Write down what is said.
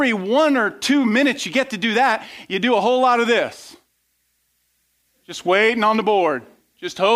one or two minutes you get to do that, you do a whole lot of this. Just waiting on the board, just